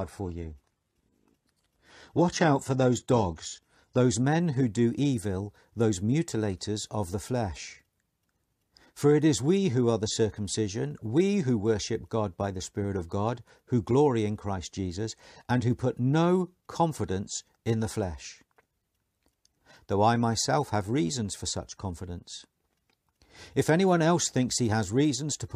for you. Watch out for those dogs, those men who do evil, those mutilators of the flesh. For it is we who are the circumcision, we who worship God by the Spirit of God, who glory in Christ Jesus, and who put no confidence in the flesh. Though I myself have reasons for such confidence. If anyone else thinks he has reasons to